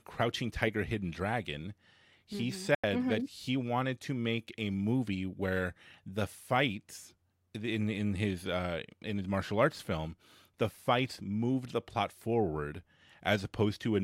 Crouching Tiger, Hidden Dragon, he mm-hmm. said mm-hmm. that he wanted to make a movie where the fights in in his uh, in his martial arts film, the fights moved the plot forward as opposed to in